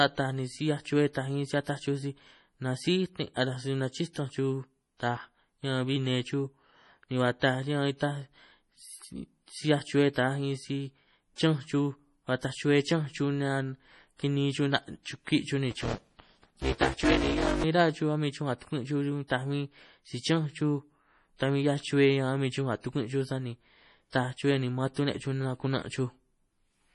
taaj ni si 'hiaj chubbe taaj bin si ataj chuj si nasij ni' ataj chuj, nachín sna'anj chuj taaj ñan bin nne chuj, ni ba taaj riñan taj sij si 'hiaj chubbe taaj bin si chi'ñanj chuj, ba taaj chubbe chi'ñanj chuj ñan kini'in chuj 'na' chuki' chuj, ni chun' ni taaj chubbe ni ñan bin chuba chuj a'min chuj nga tukwi' chuj, run' taaj bin si chi'ñanj chuj ta bi 'hiaj chubbe ñan a'min chuj nga tukwi' chuj, sani taaj chubbe ni man tune' chuj nakuna' chuj.